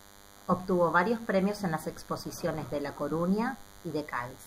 Obtuvo varios premios en las Exposiciones de La Coruña y de Cádiz.